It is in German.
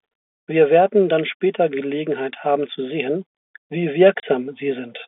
Wir werden dann später Gelegenheit haben zu sehen, wie wirksam sie sind.